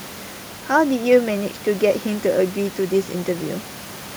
how did you manage to get him to agree to this interview